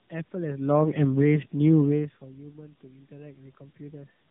Apple has long embraced new ways for human to interact with computers